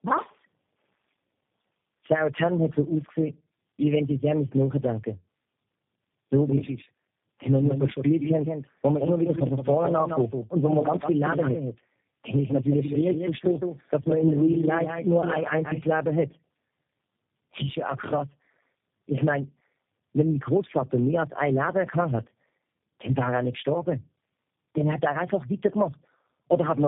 Was? Sarah Tan hat so ausgesehen, wie wenn sie sehr misst nachdenken. Logisch. Wenn man nur so Spiel kennt, wo man immer wieder von vorne anfangen kann und wo man ganz viel Leben hat, dann ist es natürlich schwierig zu verstehen, dass man in real life nur ein einziges Leben hat. Ist ja auch krass. Ich mein, wenn mein Großvater mehr als ein Leben gehabt hat, dann war er nicht gestorben. Dann hat er einfach weitergemacht oder hat